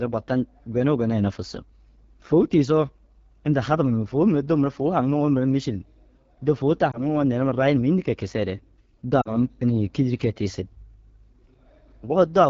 batan goni u gona hina fusug. Fôu tiisoo inta hadaf nima fôu mire dô mire fôu haŋuŋoo mire mîšil dô fôu ta haŋuŋoo neere mire rayi numa înni kee kiseere dô-a ronum inii kîdiri kee tiisig? Bo dô-a